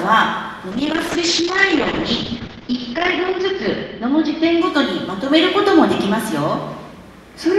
は飲み忘れしないように1回分ずつ飲む時点ごとにまとめることもできますよそ